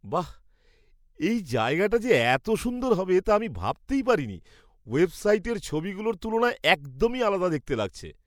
বাঃ! এই জায়গাটা যে এত সুন্দর হবে তা আমি ভাবতেই পারিনি। ওয়েবসাইটের ছবিগুলোর তুলনায় একদমই আলাদা দেখতে লাগছে!